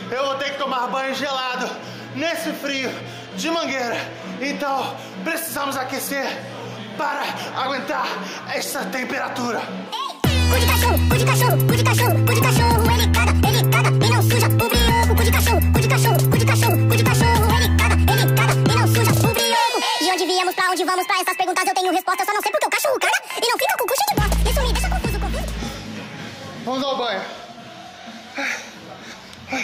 eu vou ter que tomar banho gelado nesse frio de mangueira. Então, precisamos aquecer para aguentar essa temperatura cu de cachorro, cu de cachorro, cu de cachorro, cu de cachorro, ele caga, ele caga e não suja o brioco. Cu de cachorro, cu de cachorro, cu de cachorro, cu de cachorro, ele caga, ele caga e não suja o brioco. De onde viemos, pra onde vamos, pra essas perguntas eu tenho resposta, eu só não sei porque o cachorro caga e não fica com o cu cheio de bosta. Isso me deixa confuso, confuso. Vamos dar o banho.